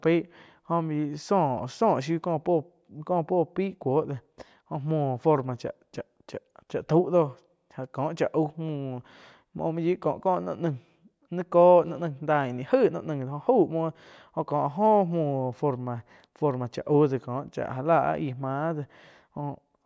pai jo main yoih sóh-sóhh shiu ca pai kó puo pai cuoh dé go muoh forma chah-chah tau dóh kóh chá aauh muoh mu yoig kó có noh naig ni cóh noh naig taih ni aig no naih¿g jo jaúh muoh, oh kó áh jo muoh forma-forma cháh au do kóh chá já la áh gíe mah déh jo